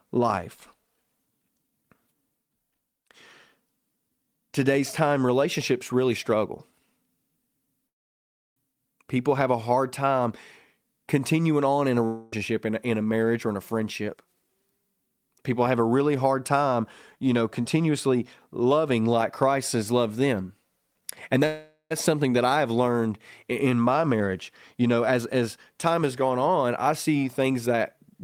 life. Today's time, relationships really struggle. People have a hard time continuing on in a relationship, in a, in a marriage, or in a friendship People have a really hard time, you know, continuously loving like Christ has loved them. And that's something that I have learned in my marriage. You know, as as time has gone on, I see things that